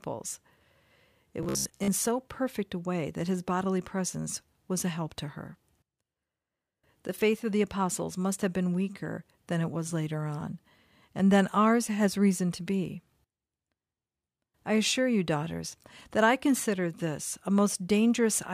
disciples, it was in so perfect a way that his bodily presence was a help to her. The faith of the apostles must have been weaker than it was later on, and than ours has reason to be. I assure you, daughters, that I consider this a most dangerous